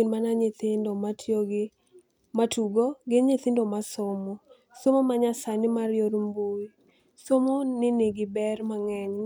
gin mana nyithindo matiyo gi matugo gin nyithindo masomo. Somo manyasani mar yor mbui somo ni nigi ber mang'eny